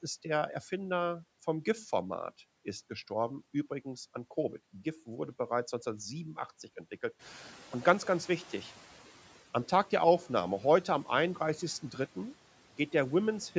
ist der Erfinder vom GIF-Format, ist gestorben, übrigens an Covid. GIF wurde bereits 1987 entwickelt. Und ganz, ganz wichtig, am Tag der Aufnahme, heute am 31.03., geht der Women's